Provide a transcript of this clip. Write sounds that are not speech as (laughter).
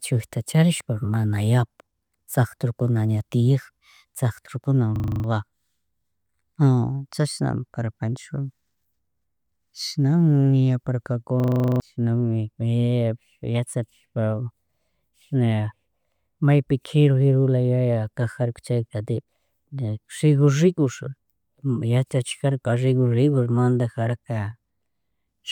gachuyutak, charisha mana yapun chakcturkuna ña tiyakpi (noise) chashkuna trabajak. (hesitation) Chashnama carkanchik, chishnami karkakuna, chishnami yayapish yachachishpa (noise) chishna, maypi jiru, jirula yaya kajarka, chayka (unintelligible) rigos rigus, yachachijarka rigur rigur, mandajarka,